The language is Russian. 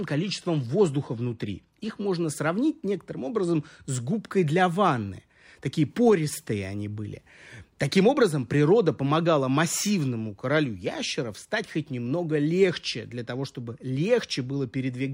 количеством воздуха внутри. Их можно сравнить некоторым образом с губкой для ванны – Такие пористые они были. Таким образом, природа помогала массивному королю ящеров стать хоть немного легче, для того, чтобы легче было передвигаться,